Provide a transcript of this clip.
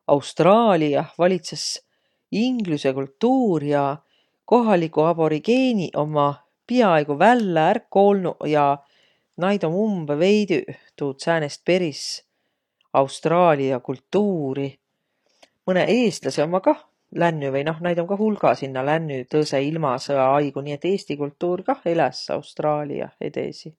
Austraaliah valitsõs inglüse kultuur ja kohaliguq aborigeeniq ommaq piaaigu vällä ärq koolnuq ja naid um umbõ veidüq, tuud säänest peris austraalia kultuuri. Mõnõq eestläseq ommaq kah lännüq, vai noh, naid oma kah hulga sinnäq lännüq Tõõsõ ilmasõa aigu, nii et eesti kultuur kah eläs Austraaliah edesi.